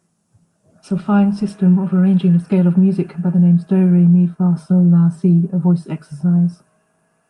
Solfaing system of arranging the scale of music by the names do, re, mi, fa, sol, la, si a voice exercise